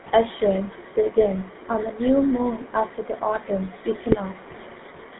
Ashvin begins on the new moon after the autumn equinox.